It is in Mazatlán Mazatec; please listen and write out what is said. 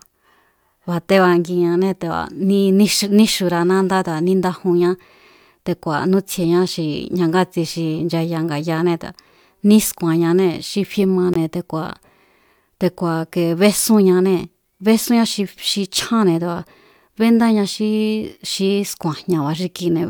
batébangiñané te̱ku̱a̱ ni̱ níxura̱a nándá tea̱ níndájunñá te̱ku̱a̱ nútsjieña xi ñangátsi xi nchaya̱ nga̱yaanée̱ te̱a̱, nísku̱a̱nñanée̱ xi fiemane̱ te̱ku̱a̱, te̱ku̱a̱ i̱ke besúnñanée̱, bésúán xi chjánne̱, te̱ku̱a̱ béndáña xíí xi sku̱a̱n jña̱ba̱ xi kuine̱